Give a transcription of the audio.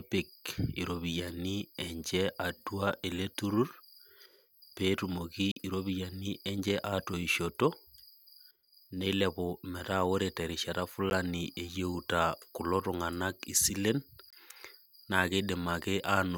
nepik ropiyani atua olturur petumokibripiyani enye atoishoto nilepu metaabore terishata Fulani eyioto kulo tunganak isien nakidim ake